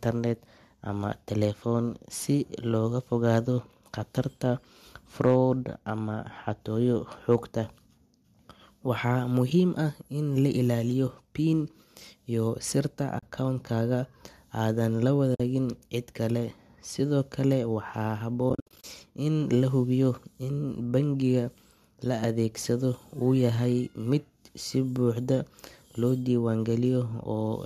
internet ama taleefan si looga fogaado khatarta fraud ama xatooyo xogta. Waxaa muhiim ah in la ilaaliyo PIN iyo sirta account-kaaga, aadan la wadaagin cid kale. Sidoo kale, waxaa habboon in la hubiyo in bangiga la adeegsado uu yahay mid si buuxda loo diiwaangeliyay oo